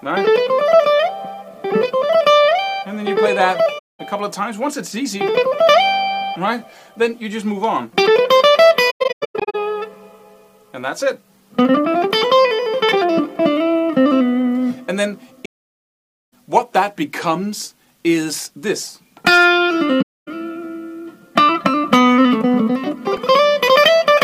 right? And then you play that a couple of times. Once it's easy, right? Then you just move on. And that's it. And then what that becomes is this.